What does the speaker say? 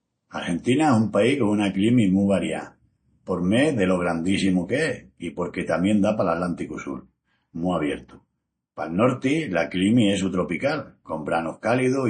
Argentina es un país con una climi mu variá, por mé delo grandíssimu qu'es i porque tamién da pal Atlánticu Sul, mu abiertu. Pal norti la climi es sutropical, con branus cálidus